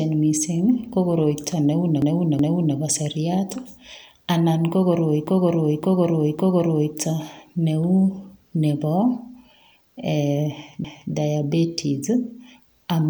mising ko koroito neu nebo seriat anan ko koroito neu nebo ee diabetis, amun